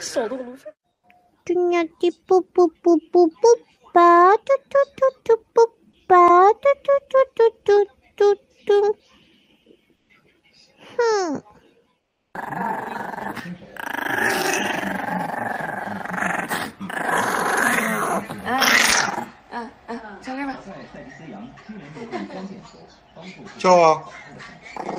嘟呀嘀，不不不不不，拔嘟嘟嘟嘟不拔，嘟嘟嘟嘟嘟嘟嘟，哼。嗯嗯，唱这吧。叫啊！